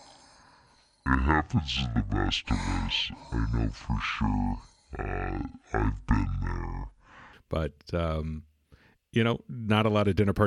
it happens to the best of us. I know for sure. Uh, I've been there, but um, you know, not a lot of dinner parties